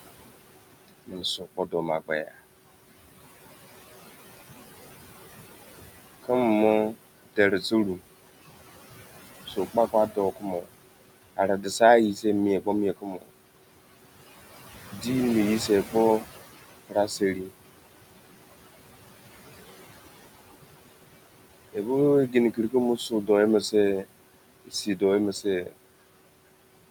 meme soi epo koh k gbegha tleme nore dere, gbole kpa-kpa doh kuwor, arne toh ya-ye se mien humor, dini yeise paper bra- seri, ela- cba